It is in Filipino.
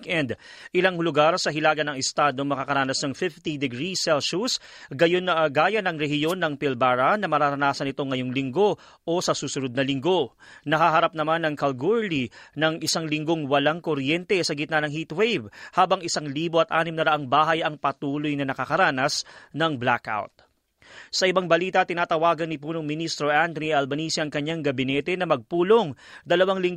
weekend. Ilang lugar sa hilaga ng estado makakaranas ng 50 degrees Celsius, gayon na ah, gaya ng rehiyon ng Pilbara na mararanasan ito ngayong linggo o sa susunod na linggo. Nahaharap naman ang Kalgoorlie ng isang linggong walang kuryente sa gitna ng heat wave, habang isang libo at anim na raang bahay ang patuloy na nakakaranas ng blackout. Sa ibang balita, tinatawagan ni Punong Ministro Anthony Albanese ang kanyang gabinete na magpulong dalawang linggo